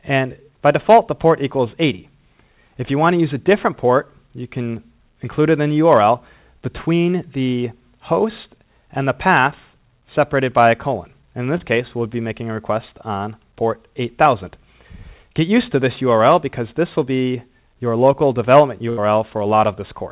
And by default, the port equals 80. If you want to use a different port, you can include it in the URL between the host and the path separated by a colon. In this case, we'll be making a request on port 8000. Get used to this URL because this will be your local development URL for a lot of this